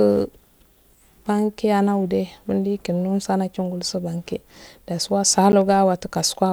bankii yanawdde mundi kamerrun munhusal chungulssu banki dasi wasalu wattu kaguhu